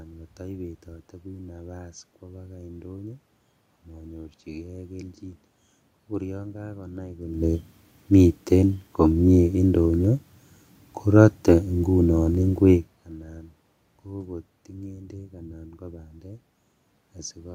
maibetate buch nafas kwo baga indonyo komanyorchige kelchin. Kor Yoon kagonai kole miten komie indonyo korate ingunon inguek kot ng'endek anan ko bandek